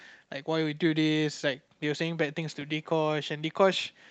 like why you do this like they were saying bad things to Dee-Kosh and Dee-Kosh